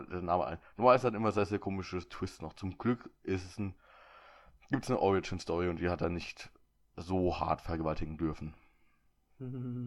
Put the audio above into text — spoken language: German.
der Name ein. Nur ist dann halt immer sehr, sehr komisches Twist noch. Zum Glück ist es ein, gibt es eine Origin-Story und die hat er nicht so hart vergewaltigen dürfen.